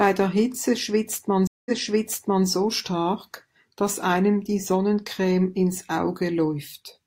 Bei der Hitze schwitzt man so stark, dass einem die Sonnencreme ins Auge läuft.